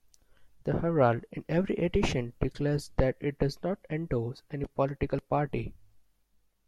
The Herald in every edition declares that it does not endorse any political party.